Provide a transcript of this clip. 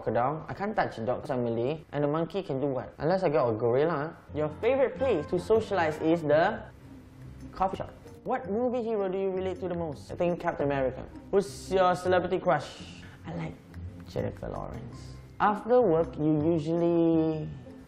crocodile. I can't touch a dog because I'm Malay. And a monkey can do what? Unless I get a gorilla. Your favorite place to socialize is the coffee shop. What movie hero do you relate to the most? I think Captain America. Who's your celebrity crush? I like Jennifer Lawrence. After work, you usually